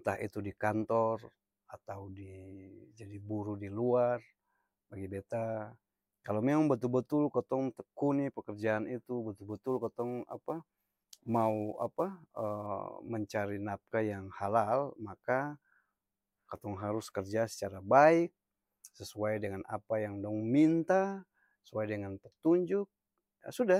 entah itu di kantor, atau di jadi buruh di luar, bagi beta kalo memang batul-batul katong tekuni pekerjaan itu betul-betul katong apa? Mau apa? mencari napkah yang halal maka katong harus karja secara baik, sesuai dengan apa yang dong minta, sesuai dengan petunjuk, aa sudah